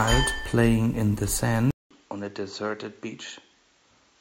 playing in the sand, on a deserted beach.